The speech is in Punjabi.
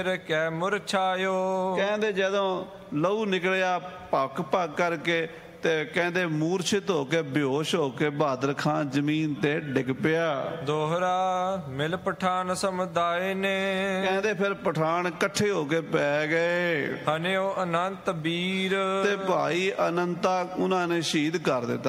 ਗਿਰ ਕੇ ਮੁਰਛਾਇਓ ਕਹਿੰਦੇ ਜਦੋਂ ਲਹੂ ਨਿਕਲਿਆ ਭੱਕ ਭੱਕ ਕਰਕੇ ਤੇ ਕਹਿੰਦੇ ਮੂਰਛਿਤ ਹੋ ਕੇ ਬੇਹੋਸ਼ ਹੋ ਕੇ ਬਹਾਦਰ ਖਾਨ ਜ਼ਮੀਨ ਤੇ ਡਿੱਗ ਪਿਆ ਦੋਹਰਾ ਮਿਲ ਪਠਾਨ ਸਮਦਾਏ ਨੇ ਕਹਿੰਦੇ ਫਿਰ ਪਠਾਨ ਇਕੱਠੇ ਹੋ ਕੇ ਪੈ ਗਏ ਹਨਿਓ ਅਨੰਤ ਵੀਰ ਤੇ ਭਾਈ ਅਨੰਤਾ ਉਹਨਾਂ ਨੇ ਸ਼ਹੀਦ ਕਰ ਦਿੱਤਾ